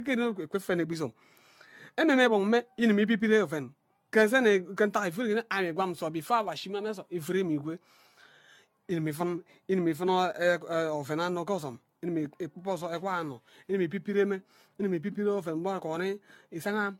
ikwi inod gba ikwi ifene gba izam amme mme gbon mme idim ibibire oven esene ke ntak ivugi nne amme ikwam nsod before awo ashi amme ghe nsod iviro mme ikwie inimi ivun inimi wun nne oven anno ghe ozom igimi ikpub ekwai anno inimi ibibire mme inimi ibibire inimi ibibire oven nwo akwoni izanga